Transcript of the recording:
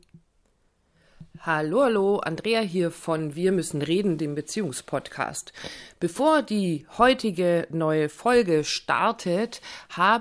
Hallo, hallo, Andrea hier von Wir müssen reden, dem Beziehungspodcast. Bevor die heutige neue Folge startet, habe